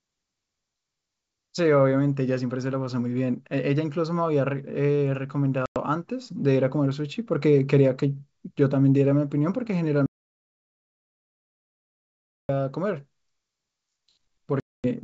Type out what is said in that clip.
Sí, obviamente, ella siempre se la pasa muy bien. E- Ella incluso me había re- eh, recomendado antes de ir a comer sushi porque quería que yo también diera mi opinión porque generalmente gustaría comer, porque